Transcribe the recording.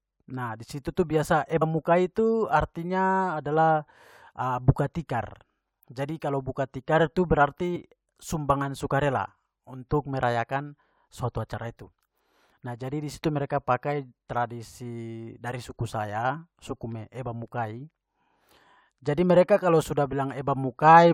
Nah, di situ tu biasa. Eba mukai tu artinya adalah buka tikar, jadi kalau buka tikar itu berarti sumbangan sukarela untuk merayakan suatu acara itu. Nah, jadi di situ mereka pakai tradisi dari suku saya, suku eba mukai. Jadi mereka kalau sudah bilang eba mukai